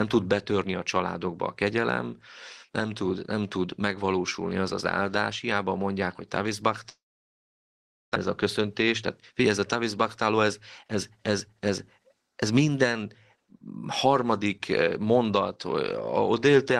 nem tud betörni a családokba a kegyelem, nem tud, nem tud megvalósulni az az áldás, hiába mondják, hogy tavizbachtáló, ez a köszöntés, tehát figyelj, ez a tavizbachtáló, ez, ez, ez, ez, ez minden harmadik eh, mondat, a délte